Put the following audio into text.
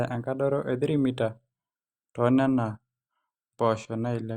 enkadoro e 3m toonena mpoosho naailep